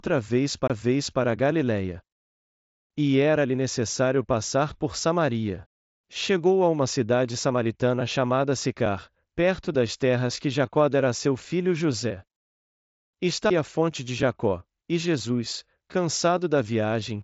vez para a Galiléia. E era-lhe necessário passar por Samaria. Chegou a uma cidade samaritana chamada Sicar, perto das terras que Jacó dera a seu filho José. Estava a fonte de Jacó, e Jesus, cansado da viagem,